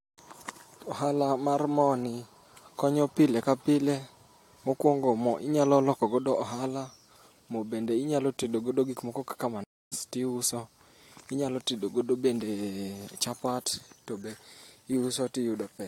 Ohala mar mo ni konyo pile kapile. Mokuongo mo inyalo loko godo ohala, mo bende inyalo tedo godo gik moko kaka mandas to iuso, inyalo tedo godo bende chapat to be iuso to iyudo